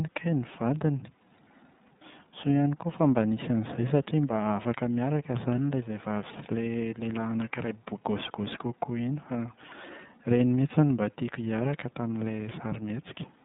kay ny vadiny. Soa ihany koa fa mba nisy an’izay satria mba afaka miaraka izany ilay vehivavy sy ilay lehilahy anakiray bogosigosy kokoa iny fa ireny mihitsy no mba tiako hiaraka tamin’ilay sarimihetsika.